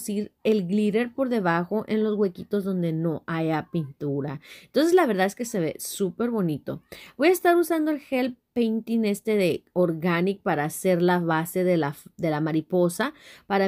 lucir el glitter por debajo en los huequitos donde no haya pintura. Entonces la verdad es que se ve súper bonito. Voy a estar usando el gel painting este de organic para hacer la base de la, de la mariposa. Para